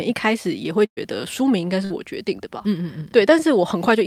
一开始也会觉得书名应该是我决定的吧，嗯嗯嗯，对。但是我很快就意